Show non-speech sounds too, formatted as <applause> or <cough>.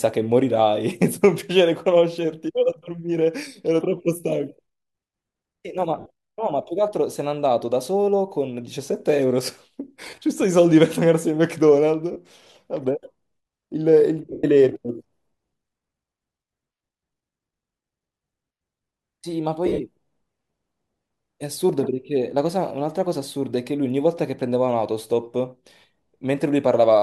sa che morirai, <laughs> è stato un piacere conoscerti, vado a dormire, ero troppo stanco. Sì, No, ma, no, ma più che altro se n'è andato da solo con 17 euro. su- <laughs> Giusto i soldi per pagarsi il McDonald's. Vabbè, il, il, l'elettrico. Sì, ma poi è assurdo perché la cosa- un'altra cosa assurda è che lui ogni volta che prendeva un autostop, mentre lui parlava